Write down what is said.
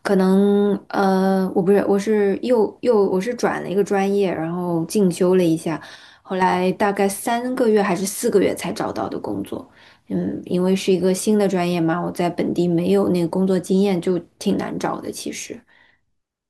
可能呃，我不是，我是又又我是转了一个专业，然后进修了一下，后来大概三个月还是四个月才找到的工作。嗯，因为是一个新的专业嘛，我在本地没有那个工作经验，就挺难找的，其实。